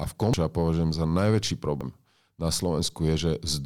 a v kombinácii čo ja považujem za najväčší problém na Slovensku, je, že